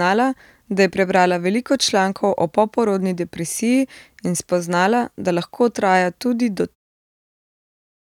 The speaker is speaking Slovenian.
da je prebrala veliko člankov o poporodni depresiji in spoznala, da lahko traja tudi do tri leta, če se